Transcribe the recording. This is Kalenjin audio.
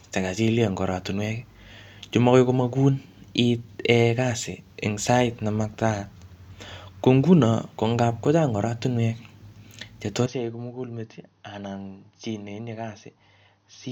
che kachilkey eng oratunwek. Che magoi komagun iit um kasi, eng sait ne makataat. Ko nguno, ngap kochang oratunwek che tos iyai kimugulmet, anan chi ne itinye kasi,